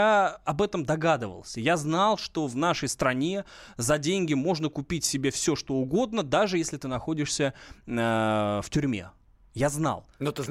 об этом догадывался. Я знал, что в нашей стране за деньги можно купить себе все, что угодно, даже если ты находишься э, в тюрьме. Я знал. Но ты